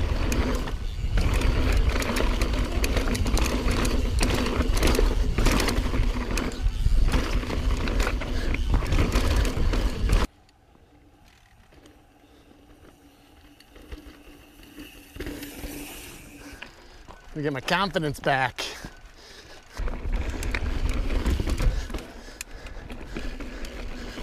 to get my confidence back.